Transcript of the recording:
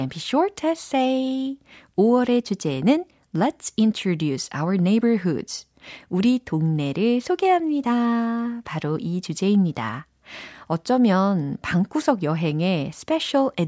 Short Essay. 5월의 주제는 Let's introduce our neighborhoods. 우리 동네를 소개합니다. 바로 이 주제입니다. 어쩌면 방구석 여행의 스페셜